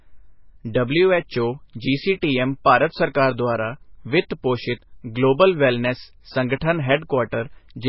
WHO GCTM Bharat ਸਰਕਾਰ ਦੁਆਰਾ ਵਿੱਤ ਪੋਸ਼ਿਤ ਗਲੋਬਲ ਵੈਲਨੈੱਸ ਸੰਗਠਨ ਹੈਡਕੁਆਟਰ